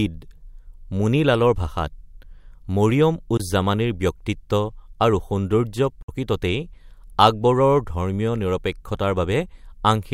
মুনি লালৰ ভাষাত, 'মৰিয়ম-উজ-জামানীৰ ব্যক্তিত্ব আৰু সৌন্দৰ্য্য প্ৰকৃততেই আকবৰৰ ধৰ্মীয় নিৰপেক্ষতাৰ বাবে